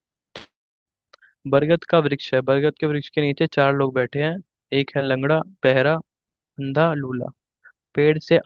बरगद का वृक्ष है बरगद के वृक्ष के नीचे चार लोग बैठे हैं एक है लंगड़ा बहरा अंधा लूला पेड़ से